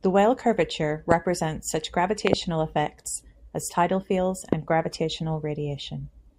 The Weyl curvature represents such gravitational effects as tidal fields and gravitational radiation.